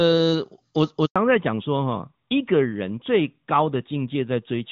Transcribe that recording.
呃，我我常在讲说哈。一个人最高的境界在追